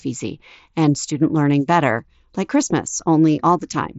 easy and student learning better, like Christmas, only all the time.